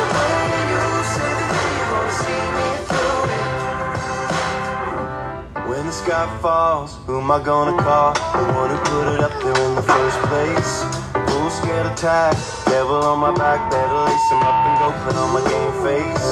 sky falls, who am I gonna call? The one who put it up there in the first place. Who's scared of time? Devil on my back, better lace him up and go put on my game face.